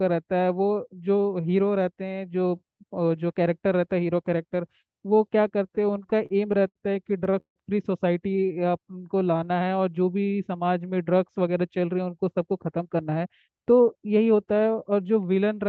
रहता है वो जो हीरो रहते हैं जो अ, जो कैरेक्टर रहता है हीरो कैरेक्टर वो क्या करते हैं उनका एम रहता है कि ड्रग फ्री सोसाइटी आप उनको लाना है और जो भी समाज में ड्रग्स वगैरह चल रहे हैं उनको सबको खत्म करना है तो यही होता है और जो विलन